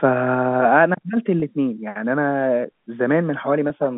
فانا عملت الاثنين يعني انا زمان من حوالي مثلا